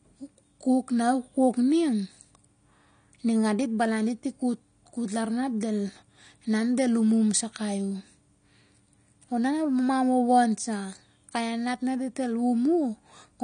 kukuk. Na u kukuk lar ning, ningan dit ep balan dit el kut, mamam wowon sa. Gong sen alo u kukuk, na u kukuk ning, ningan dit balan dit i kut, kut lar na ep del umum sakai u. Ona, ol mamam wowon sa. Kai nanat na dit el um u